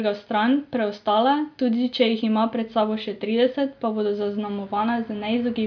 vrgel stran, preostala, tudi če jih ima pred sabo še trideset, pa bodo zaznamovana z neizogibnim